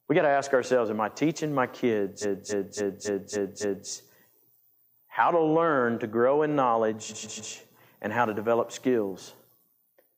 we got to ask ourselves Am I teaching my kids how to learn to grow in knowledge and how to develop skills?